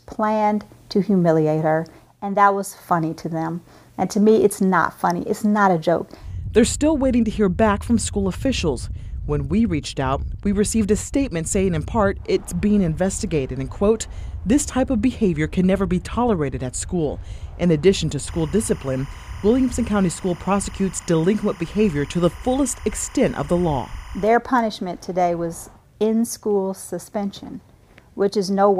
planned to humiliate her. And that was funny to them. And to me, it's not funny. It's not a joke. They're still waiting to hear back from school officials. When we reached out, we received a statement saying, in part, it's being investigated. And, quote, this type of behavior can never be tolerated at school. In addition to school discipline, Williamson County School prosecutes delinquent behavior to the fullest extent of the law. Their punishment today was in school suspension which is no